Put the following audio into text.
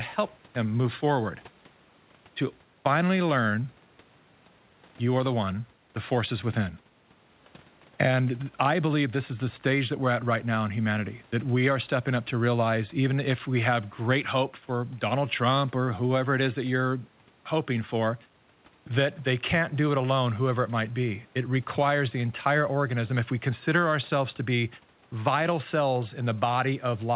help him move forward to finally learn you are the one, the force is within. And I believe this is the stage that we're at right now in humanity, that we are stepping up to realize, even if we have great hope for Donald Trump or whoever it is that you're hoping for, that they can't do it alone, whoever it might be. It requires the entire organism. If we consider ourselves to be vital cells in the body of